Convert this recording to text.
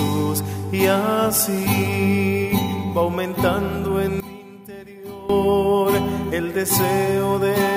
Jesús y así va aumentando en mi interior el deseo de